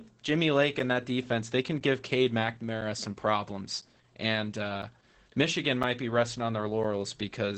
Jimmy Lake and that defense they can give Cade McNamara some problems. And uh, Michigan might be resting on their laurels because